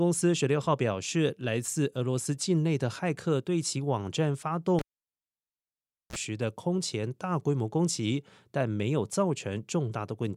公司十六号表示，来自俄罗斯境内的骇客对其网站发动时的空前大规模攻击，但没有造成重大的问